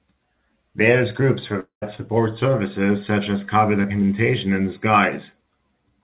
Various groups provide support services, such as cover documentation and disguise.